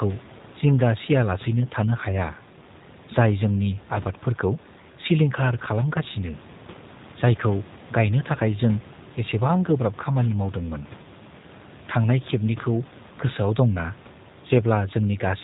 जिंगा सियालासैनो थानो हाया, जाय जोंनि आबादफोरखौ सिलिंखार खालामगासिनो, जायखौ गायनो थाखाय जों एसेबां गोब्राब खामानि मावदोंमोन! थांनाय खेबनिखौ गोसोआव दंना जेब्ला जोंनि